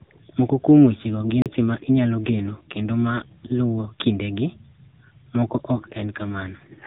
Moko kuom wechego gin weche ma inyalo geno kendo ma luwo kindegi; moko ok en kamano.